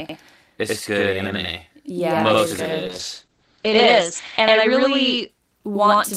It's good anime. Yeah, most of good. it is. It is, and I really want to